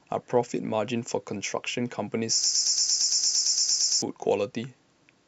are profit margins for construction companies food quality